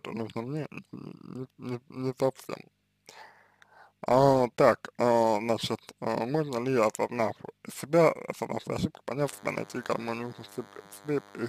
это нужно мне, не, не, не совсем. А, так, а, значит, а, можно ли осознав себя, осознав свои ошибки, поняв себя, найти гармонию в себе, в себе и